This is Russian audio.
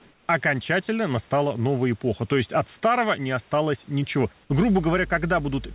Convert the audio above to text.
Окончательно настала новая эпоха. То есть от старого не осталось ничего. Грубо говоря, когда будут